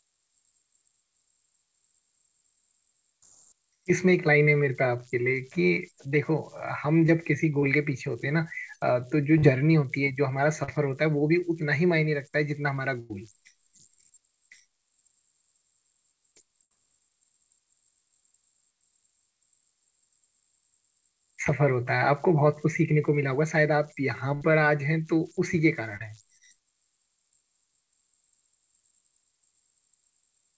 इसमें एक लाइन है मेरे पे आपके लिए कि देखो हम जब किसी गोल के पीछे होते हैं ना अ, तो जो जर्नी होती है जो हमारा सफर होता है वो भी उतना ही मायने रखता है जितना हमारा गोल सफर होता है आपको बहुत कुछ सीखने को मिला होगा शायद आप यहाँ पर आज हैं तो उसी के कारण है